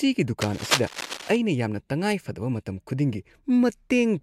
ꯗꯨꯀꯥꯟ ꯑꯁꯤꯗ ꯑꯩꯅ ꯌꯥꯝꯅ ꯇꯉꯥꯏꯐꯗꯕ ꯃꯇꯝ ꯈꯨꯗꯤꯡꯒꯤ ꯃꯇꯦꯡ